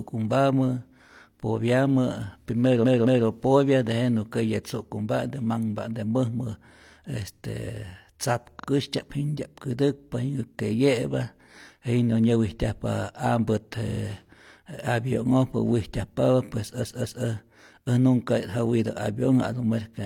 tzu'kumpamä, popyamä, primero popya tejenä keye tzu'kumpa'nte, manhpa'nte mäjmä este tzapkyästya'p, jinhtya'p kätäkpa, jinhä keye'pa jinhä nyäwijtyajpa ampät, je je avionhoj po wijtyajpapä, pues äj äj nuncati't ja witä avionh almejor que